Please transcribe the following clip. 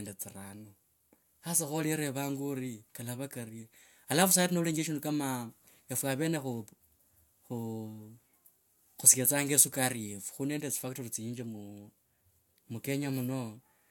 nende tsirano, hasa kho olerevanga oriii kalava karie. Alafu sahi nalenjera kama efwe avene khu, khusiotsanga e shukari yefu khu nende tsifactiry tsinyinyi mu, mukenya muno